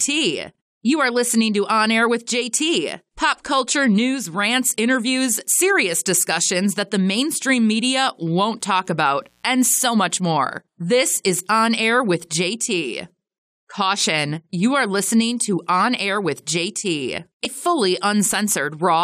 JT. You are listening to On Air with JT Pop culture, news, rants, interviews, serious discussions that the mainstream media won't talk about, and so much more. This is On Air with JT. Caution, you are listening to On Air with JT, fully uncensored, raw,